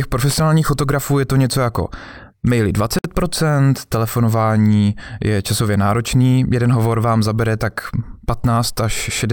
profesionálních fotografů je to něco jako maily 20%, telefonování je časově náročný, jeden hovor vám zabere tak 15 až 60